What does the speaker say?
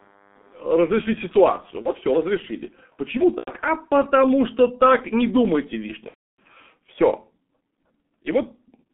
разрешить ситуацию. Вот все, разрешили. Почему так? А потому что так не думайте лишнего. Все. И вот